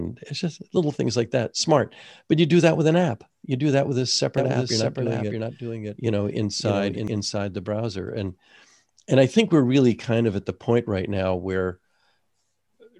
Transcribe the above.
And it's just little things like that. Smart. But you do that with an app. You do that with a separate app. You're not doing it, you know, inside inside the browser. And and I think we're really kind of at the point right now where